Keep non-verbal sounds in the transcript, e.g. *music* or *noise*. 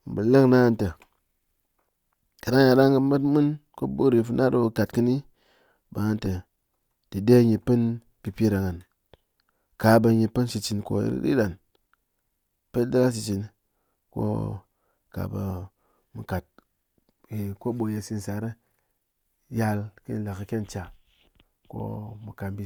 po le kɨné aha té kaɗang yaɗang kɨ mat mun kɨ buri fana ɗo kat kɨni, ɓe ghan té dɨde nyi pen pɨpiɗa ghan ka be nyi pɨn shitchɨn koye ritrit ɗán *unintelligible* ko kaɓe mu kat koɓo nyi sit sar yal nyi lekɨ ke ncha ko mu kat